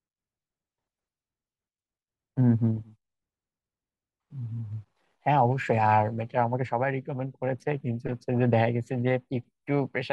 হুম, হুম, হুম, হুম, হুম। হ্যাঁ অবশ্যই আর এটা আমাকে সবাই রিকমেন্ড করেছে কিন্তু হচ্ছে যে দেখা গেছে যে একটু প্রেশারে